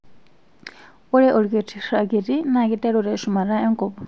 Ore orketira kiti naa kiteru tee shumata enkop